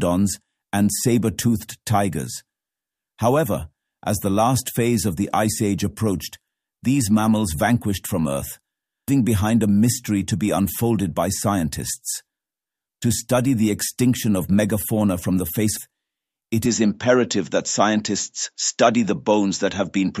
and saber-toothed tigers. However, as the last phase of the Ice Age approached, these mammals vanquished from Earth, leaving behind a mystery to be unfolded by scientists. To study the extinction of megafauna from the face Earth, it is imperative that scientists study the bones that have been